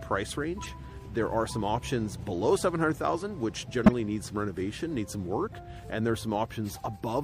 price range there are some options below 700,000, which generally need some renovation, need some work, and there's some options above